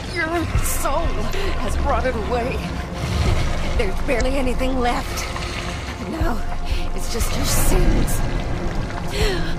Your soul has brought it away. There's barely anything left. Now, it's just your sins.